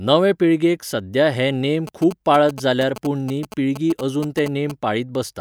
नवे पिळगेक सद्द्या हे नेम खूब पातळ जाल्यात पूण नी पिळगी अजून ते नेम पाळीत बसता.